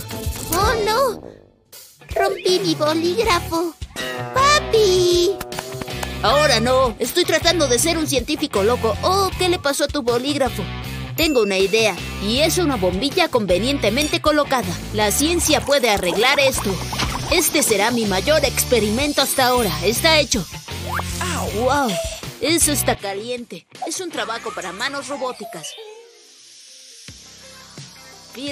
¡Oh, no! Rompí mi bolígrafo. ¡Papi! Ahora no. Estoy tratando de ser un científico loco. Oh, ¿qué le pasó a tu bolígrafo? Tengo una idea. Y es una bombilla convenientemente colocada. La ciencia puede arreglar esto. Este será mi mayor experimento hasta ahora. Está hecho. ¡Wow! Eso está caliente. Es un trabajo para manos robóticas.